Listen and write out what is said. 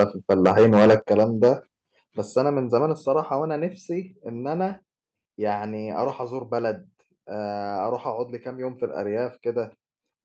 في الفلاحين ولا الكلام ده بس انا من زمان الصراحة وانا نفسي ان انا يعني اروح ازور بلد آه، اروح اقعد لي كام يوم في الارياف كده